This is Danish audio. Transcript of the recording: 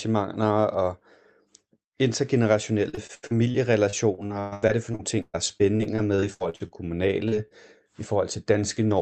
og intergenerationelle familierelationer, hvad er det for nogle ting, der er spændinger med i forhold til kommunale, i forhold til danske